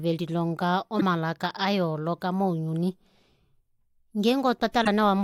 velilonga omalaka ayooloka mounyuni ngenge otwa tale nawa